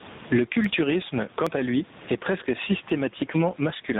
Le culturisme, quant à lui, est presque systématiquement masculin.